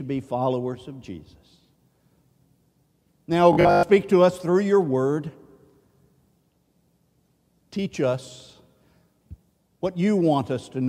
to be followers of Jesus. Now, God, speak to us through your word. Teach us what you want us to